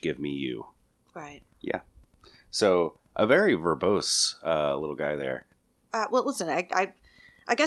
give me you. Right. Yeah. So a very verbose uh, little guy there. Uh, well, listen, I, I, I guess